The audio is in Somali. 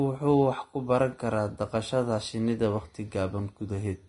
wuxuu wax ku baran karaa dhaqashada shinnida waqti gaaban gudaheed.